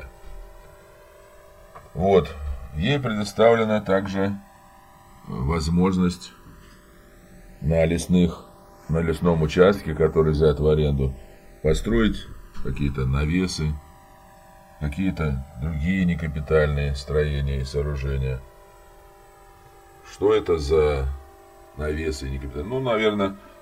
Вот, ей предоставлена также э, возможность на лесных, на лесном участке, который взят в аренду, построить какие-то навесы, какие-то другие некапитальные строения и сооружения. Что это за навесы некапитальные? Ну, наверное,